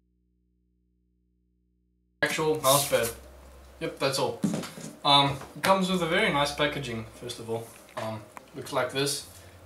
actual mouse pad. Yep, that's all. Um, it comes with a very nice packaging, first of all. Um, looks like this.